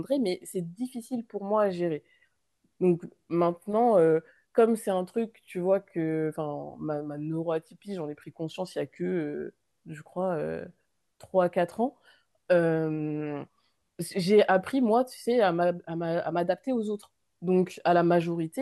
mais c'est difficile pour moi à gérer. Donc maintenant, euh, comme c'est un truc, tu vois que, enfin, ma, ma neuroatypie, j'en ai pris conscience il y a que, euh, je crois, euh, 3 à 4 ans. Euh, j'ai appris, moi, tu sais, à m'a- à m'a- à m'adapter aux autres, donc à la majorité.